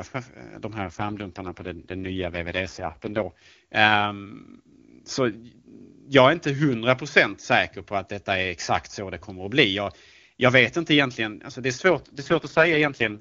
de här skärmdumparna på den, den nya VVDC-appen då. Eh, så jag är inte 100% säker på att detta är exakt så det kommer att bli. Jag, jag vet inte egentligen, alltså det, är svårt, det är svårt att säga egentligen